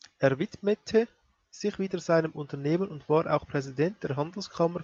Er widmete sich wieder seinem Unternehmen und war auch Präsident der Handelskammer